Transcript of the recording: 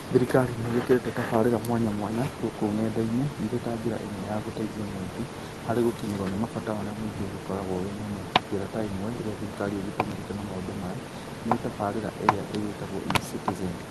Thirikari nĩ ĩgĩkĩrĩte tabarĩra mwanya mwanya gũkũ ng'enda-inĩ irĩ ta njĩra ĩmwe ya gũteithia mũingĩ harĩ gũkinyĩrwo nĩ mabata marĩa mũingĩ ũgĩkoragwo wĩ namo. Njĩra ta ĩmwe ĩrĩa thirikari ĩgĩtũmĩrĩte na maũndũ maya, nĩ tabarĩra ĩrĩa ĩgĩtagwo E-Citizen.